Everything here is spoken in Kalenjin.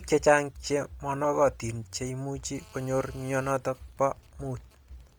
chechang chemonokotin cheimuchii konyoor mionitok paa muut.